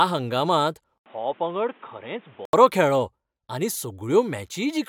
हंगामांत हो पंगड खरेंच बरो खेळ्ळो आनी सगळ्यो मॅचीय जिखलो.